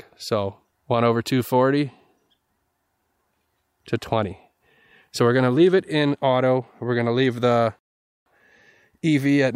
So 1 over 240 to 20. So we're going to leave it in auto. We're going to leave the EV at